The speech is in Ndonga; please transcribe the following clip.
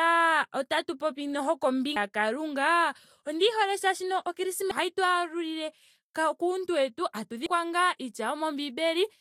otatu popi noho kombinga ya kalunga. ondiyi hole molwaashoka o krismesa ohayi tu galulile kuuntu wetu. tatu dhimbulukwa ngaa iitya yomombiibel.